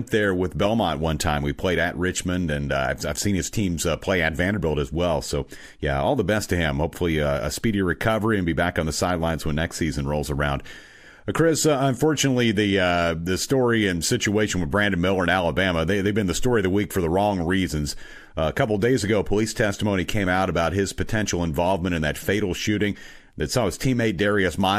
there with Belmont one time. We played at Richmond, and uh, I've, I've, seen his teams play at Vanderbilt as well. So yeah, all the best to him. Hopefully a speedy recovery and be back on the sidelines when next season rolls around. Uh, Chris, uh, unfortunately, the uh, the story and situation with Brandon Miller in Alabama, they, they've been the story of the week for the wrong reasons. Uh, a couple days ago, police testimony came out about his potential involvement in that fatal shooting that saw his teammate Darius